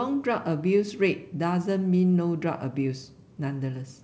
long drug abuse rate doesn't mean no drug abuse nonetheless